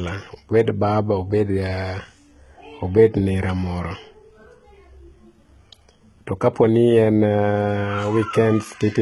obed baba obed nera moro. To kaponi en weekends titime